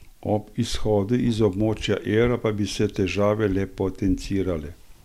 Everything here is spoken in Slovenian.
Ob izhodu iz območja evra pa bi se težave le potencirale.